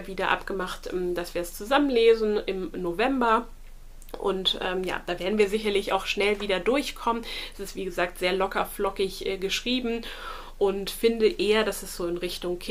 wieder abgemacht, ähm, dass wir es zusammenlesen im November. Und ähm, ja, da werden wir sicherlich auch schnell wieder durchkommen. Es ist, wie gesagt, sehr locker flockig äh, geschrieben und finde eher, dass es so in Richtung